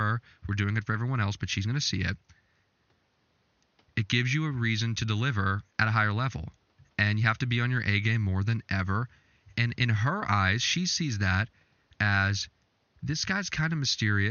her, we're doing it for everyone else, but she's going to see it it gives you a reason to deliver at a higher level. And you have to be on your A game more than ever. And in her eyes, she sees that as this guy's kind of mysterious